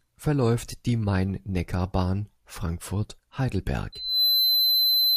verläuft die Main-Neckar-Bahn Frankfurt–Heidelberg.